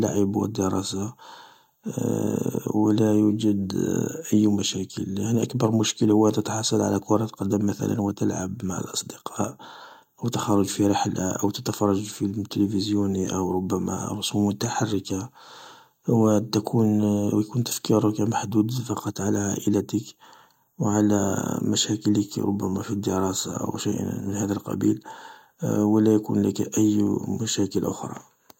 اللعب و الدراسة و لا يوجد اي مشاكل لأن أكبر مشكل هو ان تتحصل على كرة القدم مثلا و تلعب مع الأصدقاء أو تخرج في رحلة أو تتفرج فيلم تلفزيوني أو ربما رسوم متحركة و يكون تفكيرك محدود فقط على عائلتك و على مشاكلك ربما في الدراسة أو شيء من هذا القبيل و لا يكون لك اي مشاكل أخرى.